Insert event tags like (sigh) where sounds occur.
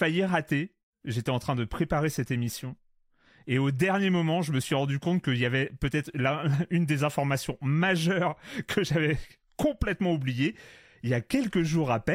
failli rater. J'étais en train de préparer cette émission et au dernier moment, je me suis rendu compte qu'il y avait peut-être (laughs) une des informations majeures (laughs) que j'avais complètement oubliée. Il y a quelques jours à